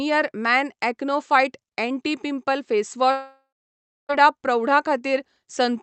Garnier men Acno fight anti pimple face wash, Maxvida प्रौढां खातीर